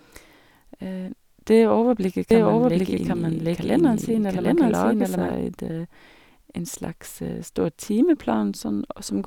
Det overblikket kan man legge inn i kalenderen sin, eller man kan lage seg det en slags stor timeplan sånn og som